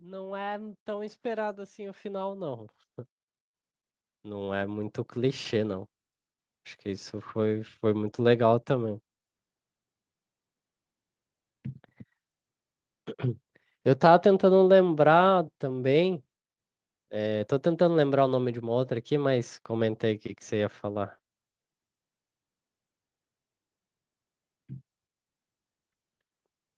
Não é tão esperado assim o final, não. Não é muito clichê, não. Acho que isso foi, foi muito legal também. Eu tava tentando lembrar também. eh, tô tentando lembrar o nome de uma outra aqui, mas comentei o que que você ia falar.